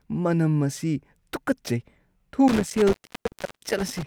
ꯃꯅꯝ ꯑꯁꯤ ꯇꯨꯀꯠꯆꯩ꯫ ꯊꯨꯅ